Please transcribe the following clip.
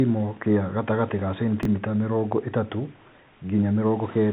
gĩthimo kĩa gatagatĩ ga centimita mĩrongo ĩtatu nginya mĩrongo kenda.